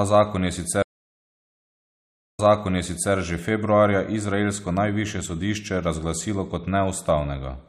zakon je sicer že februarja izraelsko najvišje sodišče razglasilo kot neustavnega.